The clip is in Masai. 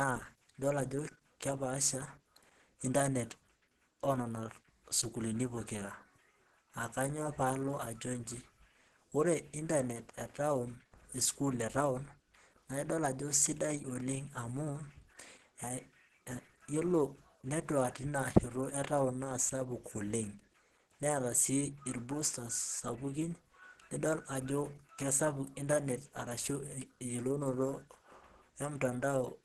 naa idol ajo kepaasha internet oo nena sukuulini, pokira aa kainyioo pee aajo iji. ore internet esukuul e taon naa idol ajo sidai oleng amu, yiolot network teina shoto naa sapuk oleng,.neeta sii ilbustas sapukin. nidol ajo kisapuk internet arashu eyiolounoto, emtandao,